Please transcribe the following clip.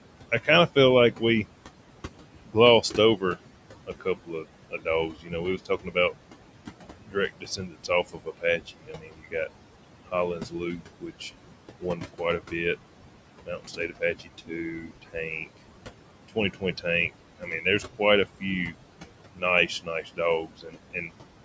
I kind of feel like we glossed over a couple of, of dogs. You know, we was talking about direct descendants off of Apache. I mean, you got Hollins Luke, which won quite a bit. Mountain State Apache 2, Tank, 2020 Tank. I mean, there's quite a few nice, nice dogs. And, and